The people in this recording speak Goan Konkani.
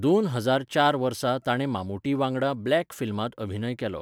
दोन हजार चार वर्सा ताणें मामूटी वांगडा ब्लॅक फिल्मांत अभिनय केलो.